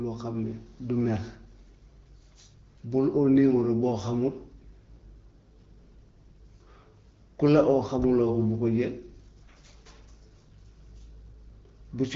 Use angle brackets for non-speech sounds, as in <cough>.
loo xam ne <noise> du mer. <noise> Bul oo numéro boo xamut, ku la oo xamuloo ko bu ko jël, <noise> bu ci